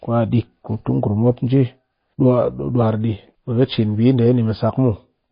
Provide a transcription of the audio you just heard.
kwa dick ku tu ngurum mop nji dure dɨ ɓe ka cin bɨ nde misak muw